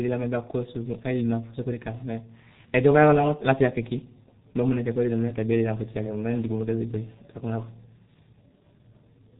kumueki la mɛbiakuɛsudu ayili na fusuɛkuɛdi ko mɔtabiele nafɔtijakɛ, manidigbo mɛ ɛkasekpe ɔnabuɛ.